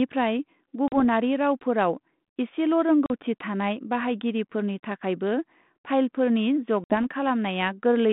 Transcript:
बिनिफ्राय गुबुनारि रावफोराव एसेल' रोंगौथि थानाय बाहायगिरिफोरनि थाखायबो फाइलफोरनि ज'गदान खालामनाया गोरलै